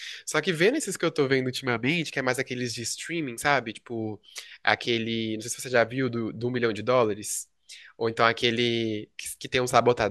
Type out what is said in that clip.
Só que vendo esses que eu tô vendo ultimamente, que é mais aqueles de streaming, sabe? Tipo, aquele, não sei se você já viu, do, do Um Milhão de Dólares. Ou então aquele que, que tem um